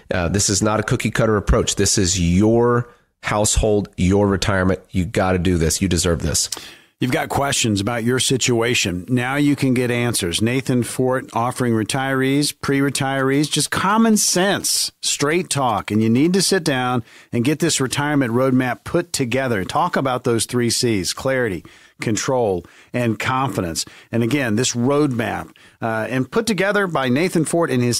Uh, this is not a cookie cutter approach. This is your household, your retirement. You got to do this. You deserve this. You've got questions about your situation. Now you can get answers. Nathan Fort offering retirees, pre retirees, just common sense, straight talk. And you need to sit down and get this retirement roadmap put together. Talk about those three C's clarity, control, and confidence. And again, this roadmap uh, and put together by Nathan Fort and his